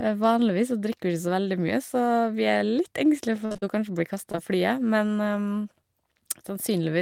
Vanligvis så drikker hun ikke så veldig mye, så vi er litt engstelig for at hun kanskje blir kasta av flyet, men sannsynligvis